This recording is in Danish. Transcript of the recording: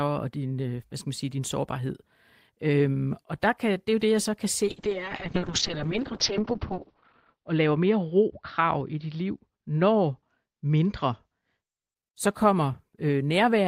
og din, øh, hvad skal man sige, din sårbarhed. Øhm, og der kan, det er jo det, jeg så kan se, det er, at når du sætter mindre tempo på og laver mere ro krav i dit liv, når mindre, så kommer øh, nærværet